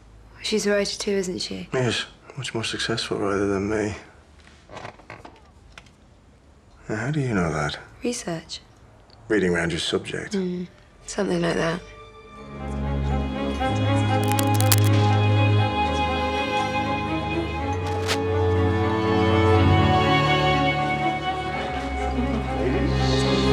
She's a writer too, isn't she? Yes, much more successful rather than me. Now, how do you know that? Research. Reading around your subject. Mm, something like that.